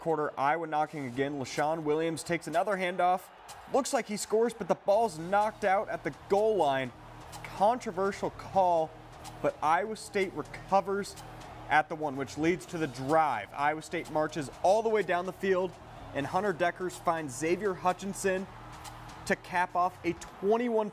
quarter, Iowa knocking again. Leshon Williams takes another handoff. Looks like he scores, but the ball's knocked out at the goal line. Controversial call, but Iowa State recovers at the one, which leads to the drive. Iowa State marches all the way down the field, and Hunter Dekkers finds Xavier Hutchinson to cap off a 21